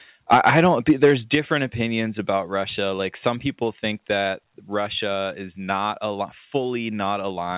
I, I don't. There's different opinions about Russia. Like some people think that Russia is not al- fully not aligned